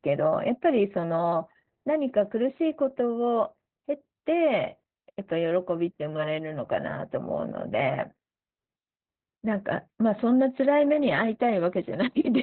けど、やっぱりその、何か苦しいことを経って、やっぱり喜びって生まれるのかなと思うので、なんか、まあそんな辛い目に遭いたいわけじゃないんで